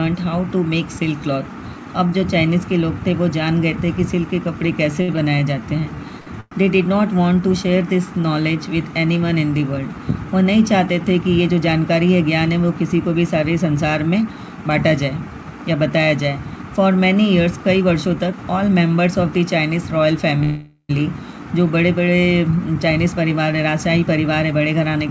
learned how to make silk cloth अब जो Chinese के लोग थे वो जान गए थे कि सिल्क के कपड़े कैसे बनाए जाते हैं they did not want to share this knowledge with one in the world वो नहीं चाहते थे कि ये जो जानकारी है ज्ञान है वो किसी को भी सारे संसार में बांटा जाए या बताया जाए फॉर मैनी ईयर्स कई वर्षों तक all members of the Chinese royal family जो बड़े बड़े चाइनीज़ परिवार है राजशाही परिवार है बड़े घराने